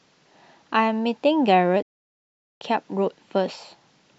I am meeting Garett Akyab Road first